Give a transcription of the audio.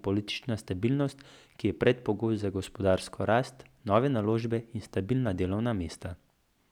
politična stabilnost, ki je predpogoj za gospodarsko rast, nove naložbe in stabilna delovna mesta.